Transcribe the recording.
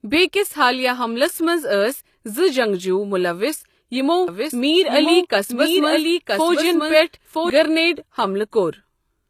بیکِس حالیہ حملَس منٛز ٲسۍ زٕ جنگجو مُلوِث یِمَو میٖر علی قصبس منٛز فوجین پیٹھ گرِنیڈ حملہٕ کوٚر۔